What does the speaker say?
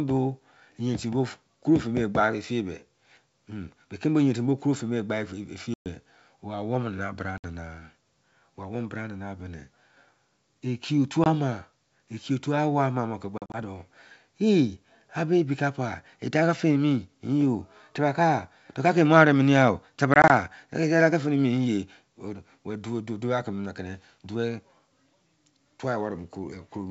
bo yain timi bo fei de ba, me keme yewa time thoro fei de ba gbe fiye ene awoh sai bra nana beh ye tci tha me zitua awon ama eh he, ebika fa tebra e dan ke fa mi yin-oh tebra ten thoko tce emomo arimeme ya, fe bra, do do ke atce-de, duwel ware ke ama